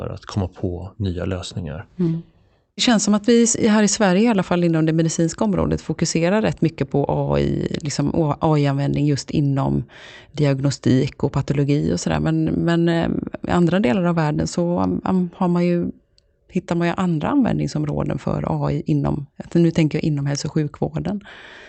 att komma på nya lösningar. Mm. Det känns som att vi här i Sverige, i alla fall inom det medicinska området, fokuserar rätt mycket på AI, liksom AI-användning just inom diagnostik och patologi och sådär. Men, men eh, i andra delar av världen så har man ju hittar man ju andra användningsområden för AI inom, nu tänker jag inom hälso och sjukvården.